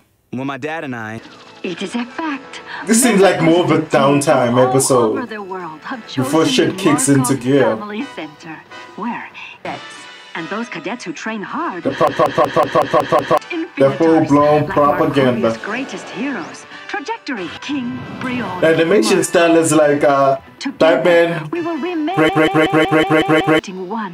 Well, my dad and I... It is a fact. This seems like more of a downtime episode. Before shit kicks into gear. Family Center, where that's and those cadets who train hard. The The full blown like propaganda. Markovia's greatest heroes. Trajectory King Brion. The animation style is like uh, Batman, and Creating one